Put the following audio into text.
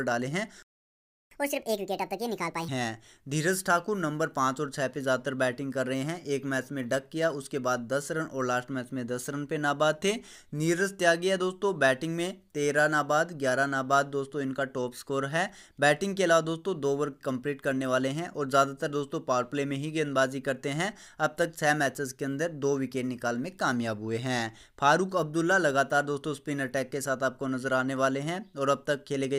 डाले हैं और सिर्फ एक विकेट अब तक ये निकाल पाए हैं धीरज ठाकुर नंबर पाँच और छः पे ज़्यादातर बैटिंग कर रहे हैं एक मैच में डक किया उसके बाद दस रन और लास्ट मैच में दस रन पे नाबाद थे नीरज त्यागिया दोस्तों बैटिंग में तेरह नाबाद ग्यारह नाबाद दोस्तों इनका टॉप स्कोर है बैटिंग के अलावा दोस्तों दो ओवर कंप्लीट करने वाले हैं और ज़्यादातर दोस्तों पावर प्ले में ही गेंदबाजी करते हैं अब तक छः मैचेस के अंदर अंदर दो विकेट निकाल में कामयाब हुए हैं फारूक अब्दुल्ला लगातार दोस्तों स्पिन अटैक के साथ आपको नजर आने वाले हैं और अब तक खेले गए